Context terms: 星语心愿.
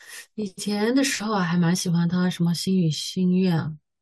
以前的时候啊还蛮喜欢他什么《星语心愿》，